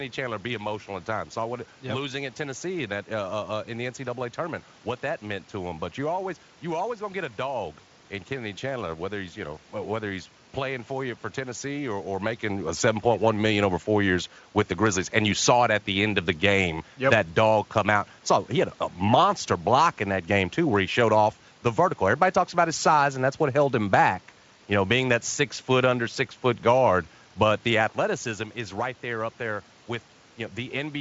Chandler be emotional at times. Saw what yep. losing at Tennessee that uh, uh, uh, in the NCAA tournament, what that meant to him. But you always you always gonna get a dog in Kennedy Chandler, whether he's you know whether he's playing for you for Tennessee or, or making seven point one million over four years with the Grizzlies, and you saw it at the end of the game yep. that dog come out. So he had a monster block in that game too, where he showed off the vertical. Everybody talks about his size, and that's what held him back. You know, being that six foot under six foot guard, but the athleticism is right there up there with you know, the NBA